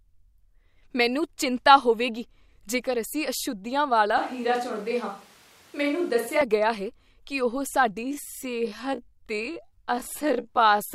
ਮੈਨੂੰ ਚਿੰਤਾ ਹੋਵੇਗੀ ਜੇਕਰ ਅਸੀਂ ਅਸ਼ੁੱਧੀਆਂ ਵਾਲਾ ਹੀਰਾ ਚੁਣਦੇ ਹਾਂ। ਮੈਨੂੰ ਦੱਸਿਆ ਗਿਆ ਹੈ ਕੀ ਉਹ ਸਾਡੀ ਸਿਹਤ 'ਤੇ ਅਸਰ ਪਾ